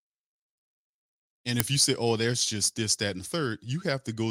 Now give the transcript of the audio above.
And if you say, oh, there's just this, that, and third, you have to go